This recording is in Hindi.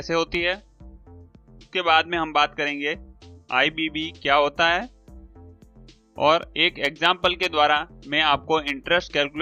कैसे होती है उसके बाद में हम बात करेंगे आई क्या होता है और एक एग्जाम्पल के द्वारा मैं आपको इंटरेस्ट कैलकुलेट